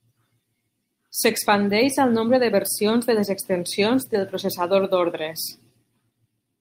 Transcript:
S'expandeix al nombre de versions de les extensions del processador d'ordres.